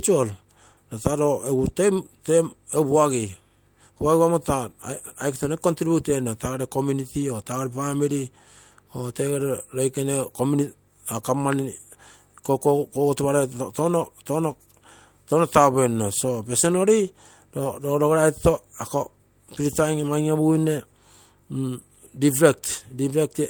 individual tata roo egutoi puasi, roo ta aike tounoke contribute enino toigere community tagere family or tegere loikene government koguotoparoi touno tapuenno, so personally roo rogoiaito ako free time mani reguine roo reflect